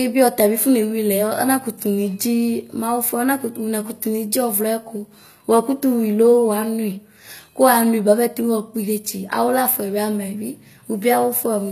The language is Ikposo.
bi ɔtabu fonwwi laɛ ɔ ɔbakutu nedzi I, maɣufa ɔnakutu nakutu netsi ɔvlɔ aɛ ku. Wuakutuwi loo wuanui; kuwanhu bapɛ kimokpidetsi. Awulafuɛ biamɛbu, ubiawufuɛ ufone